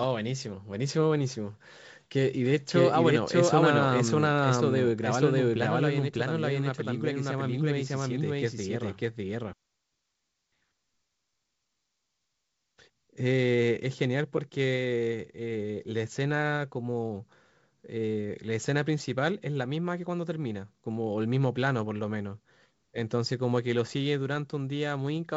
buenísimo, buenísimo, buenísimo. Que, y de hecho, ah, bueno, es una, mm, eso de grabarlo en un plano lo habían hecho también en una película que se llama 1917, que es de guerra. Eh, es genial porque eh, la escena como eh, la escena principal es la misma que cuando termina, como o el mismo plano por lo menos. Entonces como que lo sigue durante un día muy